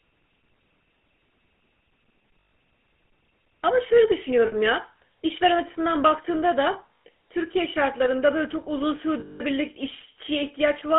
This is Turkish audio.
Ama şöyle düşünüyorum ya. İşveren açısından baktığında da Türkiye şartlarında böyle çok uzun sürdürülebilirlik işçiye ihtiyaç var